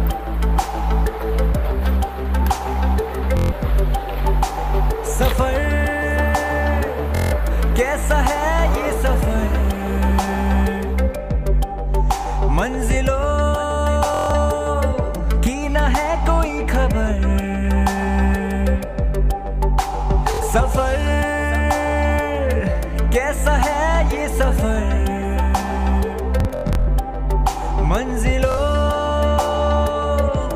सफर कैसा है ये सफर मंजिलों की ना है कोई खबर सफर कैसा है ये सफर मंजिलों